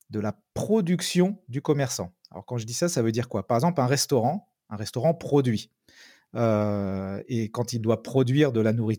de la production du commerçant. Alors quand je dis ça, ça veut dire quoi Par exemple, un restaurant, un restaurant produit. Euh, et quand il doit produire de la nourriture,